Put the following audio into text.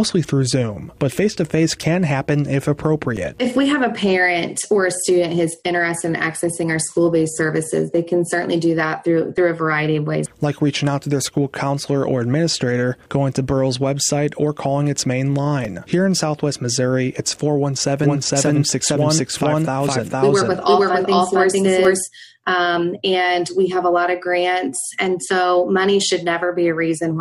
mostly through Zoom, but face to face can happen if appropriate. If we have a parent or a student who's interested in accessing our school based services, they can certainly do that through, through a variety of ways like reaching out to their school counselor or administrator, going to Burrell's website, or calling its main line. Here in southwest Missouri, it's 417 761 5000. We work with all funding sources. Um, and we have a lot of grants. And so money should never be a reason